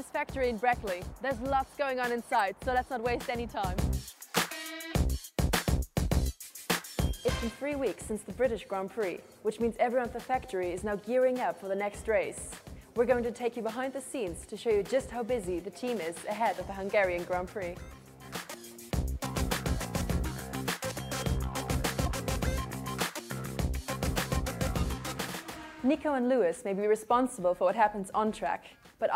factory in Brackley. There's lots going on inside, so let's not waste any time. It's been three weeks since the British Grand Prix, which means everyone at the factory is now gearing up for the next race. We're going to take you behind the scenes to show you just how busy the team is ahead of the Hungarian Grand Prix. Nico and Lewis may be responsible for what happens on track, but